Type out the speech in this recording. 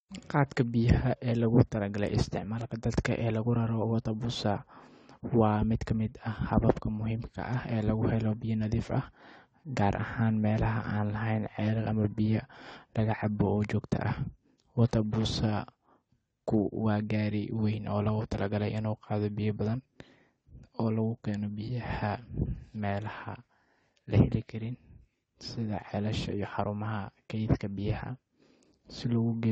Qaadka biyaha ee loogu talagalay isticmaalka dadka ee lagu raro water bozer waa mid ka mid ah hababka muhiimka ah ee lagu helo biyo nadiif ah, gaar ahaan meelaha aan lahayn ceelal ama biyo laga cabo oo joogto ah. Water bozer-ku waa gaari weyn oo loogu talagalay inuu qaado biyo badan oo laga keeno meelaha biyo laga heli karo sida ceelasha ama xarumaha kaydka biyaha, si loogu